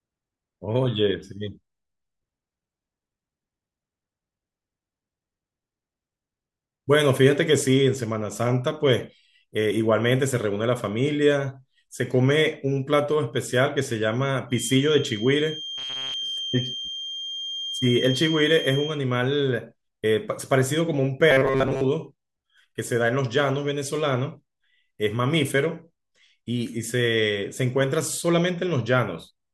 Oye, sí. Bueno, fíjate que sí, en Semana Santa, pues eh, igualmente se reúne la familia, se come un plato especial que se llama pisillo de chigüire. El- Sí, el chigüire es un animal eh, pa- parecido como un perro lanudo que se da en los llanos venezolanos, es mamífero y, y se, se encuentra solamente en los llanos.